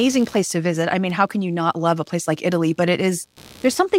amazing place to visit. I mean, how can you not love a place like Italy? But it is there's something